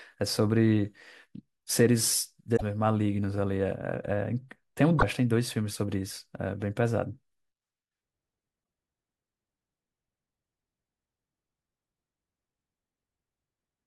É sobre seres mesmo, malignos ali. É, é- é tem um acho, tem dois filmes sobre isso. É bem pesado.